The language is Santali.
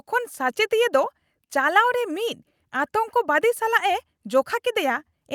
ᱡᱚᱠᱷᱚᱱ ᱥᱟᱪᱮᱛᱤᱭᱟᱹ ᱫᱚ ᱪᱟᱞᱟᱪ ᱨᱮ ᱩᱱᱤ ᱢᱤᱫ ᱟᱸᱛᱟᱝᱵᱟᱹᱫᱤ ᱥᱟᱞᱟᱜ ᱮ ᱡᱚᱠᱷᱟ ᱠᱮᱫᱮᱭᱟ